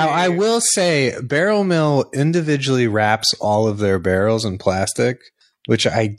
see. I will say Barrel Mill individually wraps all of their barrels in plastic, which I